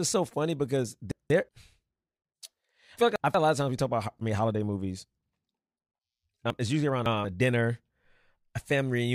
just so funny because there. I feel like a lot of times we talk about I mean holiday movies. Um, it's usually around a dinner, a family